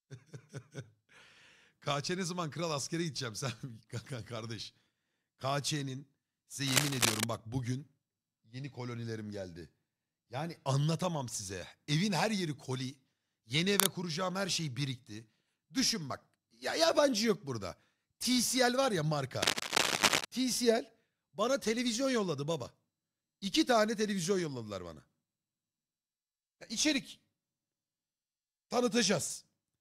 KÇ ne zaman kral askere gideceğim sen kardeş. KÇ'nin size yemin ediyorum bak bugün yeni kolonilerim geldi. Yani anlatamam size. Evin her yeri koli. Yeni eve kuracağım her şey birikti. Düşün bak. Ya yabancı yok burada. TCL var ya marka. TCL bana televizyon yolladı baba. İki tane televizyon yolladılar bana. Ya içerik tanıtacağız.